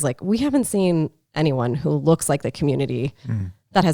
like we haven't seen anyone who looks like the community mm. that has